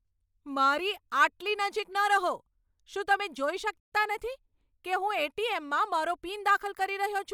મારી આટલી નજીક ન રહો! શું તમે જોઈ શકતા નથી કે હું એટીએમમાં મારો પીન દાખલ કરી રહ્યો